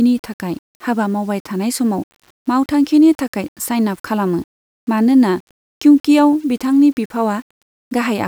थी"नि थाखाय हाबा मावबाय थानाय समाव मावथांखिनि थाखाय साइन आप खालामो, मानोना क्युकियाव बिथांनि बिफावा गाहाय